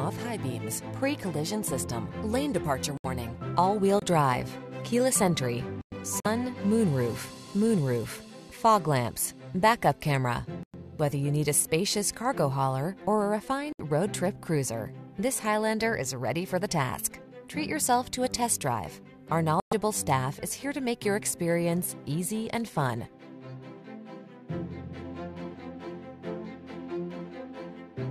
high beams, pre-collision system, lane departure warning, all-wheel drive, keyless entry, sun, moonroof, moonroof, fog lamps, backup camera. Whether you need a spacious cargo hauler or a refined road trip cruiser, this Highlander is ready for the task. Treat yourself to a test drive our knowledgeable staff is here to make your experience easy and fun.